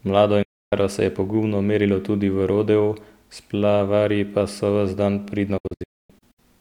Mlado staro se je pogumno merilo tudi v rodeu, splavarji pa so ves dan pridno vozili.